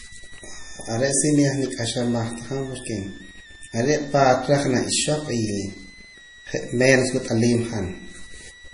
are' sí yah manik'axamah ta han porque are' parte reh janaj ixoq y je' menos wat'aliim han